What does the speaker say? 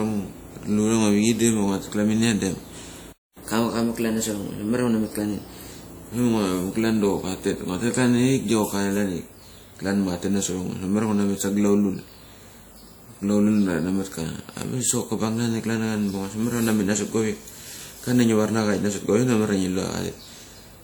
kutlu vango avichei de ma ngua tet klan minia dem kamek kamek klan nasonrango ambas mamar ngu na met klanminia pema ngua vik klan dok katek. Ngu tek klan da irik dok kava klan da irik klan ma katek nasorango ambas mamar ngu na met sa glaulul, glaulul ma namatka, Ambas dok kabang nanek klan da kadenpaarango ambas mamr ia kanamet nasot go vek. Klania ngi varnacha ia karet nasot govek da mamaria ngila